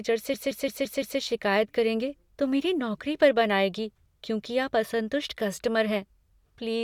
से शिकायत करेंगे, तो मेरी नौकरी पर बन आएगी, क्योंकि आप असंतुष्ट कस्टमर हैं। प्लीज़,